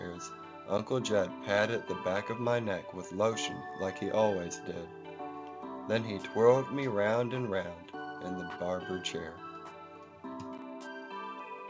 chairs, Uncle Jed patted the back of my neck with lotion like he always did. Then he twirled me round and round in the barber chair.